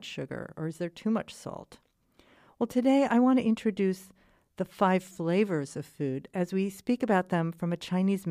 sugar? Or is there too much salt? Well, today I want to introduce the five flavors of food as we speak about them from a Chinese